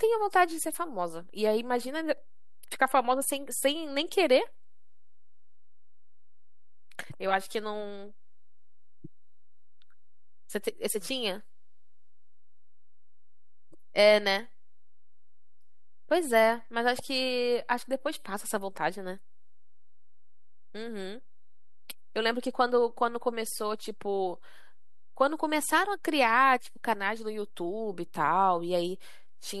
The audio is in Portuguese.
tenho vontade de ser famosa. E aí, imagina ficar famosa sem, sem nem querer. Eu acho que não. Você, te- você tinha? É, né? Pois é, mas acho que acho que depois passa essa vontade, né? Uhum. Eu lembro que quando, quando começou, tipo, quando começaram a criar, tipo, canais no YouTube e tal, e aí tinha